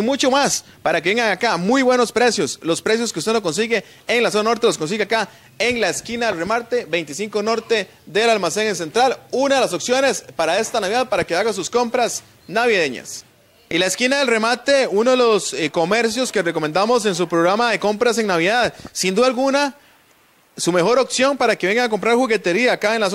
mucho más para que vengan acá. Muy buenos precios. Los precios que usted no consigue en la zona norte los consigue acá en la esquina del remarte 25 norte del almacén central. Una de las opciones para esta Navidad para que haga sus compras navideñas. Y la esquina del remate, uno de los eh, comercios que recomendamos en su programa de compras en Navidad. Sin duda alguna, su mejor opción para que vengan a comprar juguetería acá en la